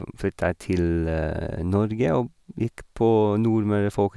flytta jeg til Norge og gikk på Nordmøre